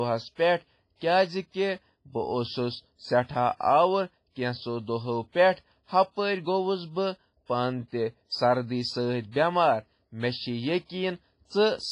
زِ بہٕ اوسُس آوُر تہٕ سرد موسمہٕ کِنۍ گوٚو بہٕ بٮ۪مار۔